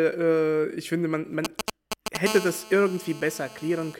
Fall, äh, ich finde, man, man hätte das irgendwie besser klären